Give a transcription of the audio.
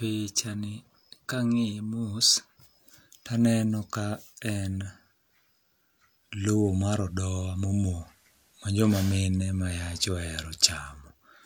picha ni kang'iye mos, taneno ka en lo mar odowa mo mo. Ma joma mine ma yach ohero chamo,